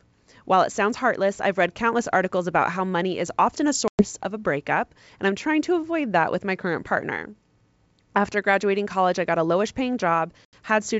While it sounds heartless, I've read countless articles about how money is often a source of a breakup, and I'm trying to avoid that with my current partner. After graduating college, I got a lowish paying job, had student